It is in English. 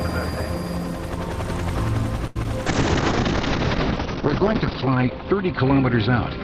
We're going to fly 30 kilometers out